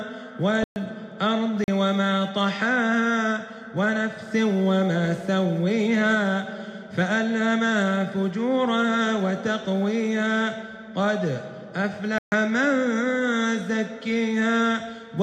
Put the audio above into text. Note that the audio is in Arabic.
والأرض وما طحاها ونفس وما سويها فألهمها فجورها وتقويها قد أفلح من زكيها